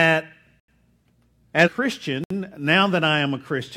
as Christian, now that I am a Christian,